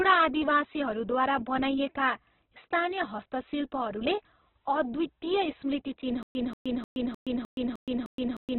आदिवासीहरूद्वारा बनाइएका स्थानीय हस्तशिल्पहरूले अद्वितीय स्मृति चिन्हहरू